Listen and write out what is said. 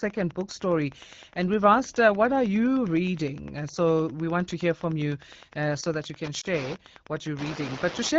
second book story. And we've asked, uh, what are you reading? Uh, so we want to hear from you uh, so that you can share what you're reading. But to share